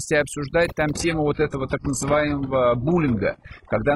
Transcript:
обсуждать там тему вот этого так называемого буллинга, когда